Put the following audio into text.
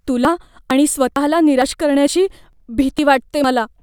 तुला आणि स्वतःला निराश करण्याची भीती वाटते मला.